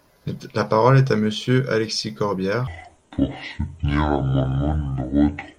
La parole est à Monsieur Alexis Corbière, pour soutenir l’amendement numéro trois